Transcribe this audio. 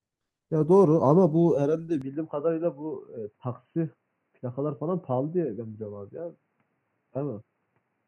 Ya doğru ama bu herhalde bildiğim kadarıyla bu e, taksi plakalar falan pahalı diye ben biliyorum abi ya. Değil mi?